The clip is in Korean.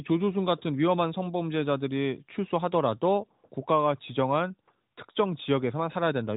조조순 같은 위험한 성범죄자들이 출소하더라도 국가가 지정한 특정 지역에서만 살아야 된다.